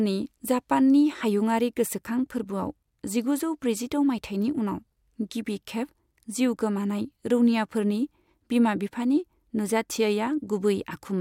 जापाननि हायुंआरि गोसोखां फोर्बोआव जिगुजौ ब्रैजिद' माइथायनि उनाव गिबि खेब जिउ गोमानाय रौनियाफोरनि बिमा बिफानि नुजाथियैआ गुबै आखुमोन।